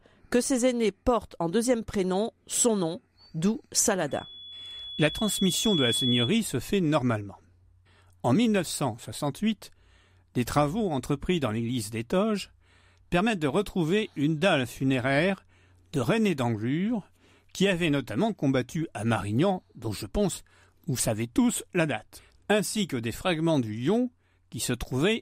que ses aînés portent en deuxième prénom son nom, d'où Saladin. La transmission de la seigneurie se fait normalement. En 1968, des travaux entrepris dans l'église d'Étoges permettent de retrouver une dalle funéraire de René d'Anglure, qui avait notamment combattu à Marignan, dont je pense vous savez tous la date, ainsi que des fragments du lion qui se trouvaient